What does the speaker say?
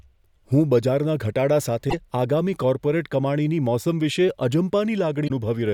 હું બજારના ઘટાડા સાથે આગામી કોર્પોરેટ કમાણીની મોસમ વિશે અજંપાની લાગણી અનુભવી